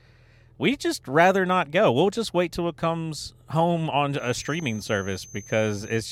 we just rather not go we'll just wait till it comes home on a streaming service because it's